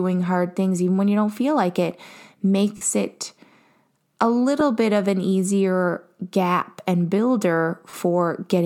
doing hard things, even when you don't feel like it, makes it a little bit of an easier gap and builder for getting